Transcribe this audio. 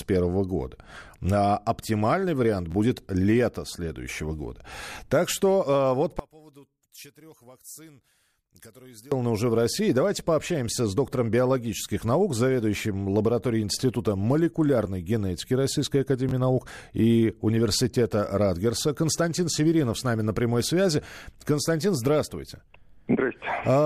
года. А оптимальный вариант будет лето следующего года. Так что э, вот по поводу четырех вакцин которые сделаны уже в России. Давайте пообщаемся с доктором биологических наук, заведующим лабораторией Института молекулярной генетики Российской Академии Наук и Университета Радгерса. Константин Северинов с нами на прямой связи. Константин, здравствуйте. Здравствуйте. Здрасте. А,